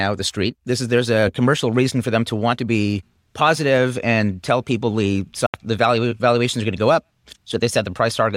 now, the street. This is there's a commercial reason for them to want to be positive and tell people the the value valuations are going to go up. So they set the price targets